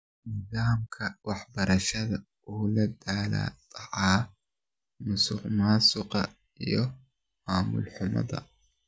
Nidaamka waxbarashada wuxuu la daalaa dhacayaa musuqmaasuqa iyo maamul xumo.